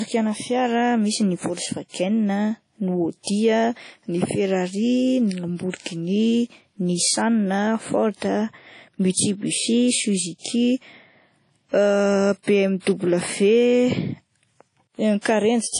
ana fiara ah misy ny Volswagen ,ny Audi ah, ny Ferrari, ny Lamborghini, Nissan, Ford, Mitsubushi, Suziki, BMW,Karenjy tsy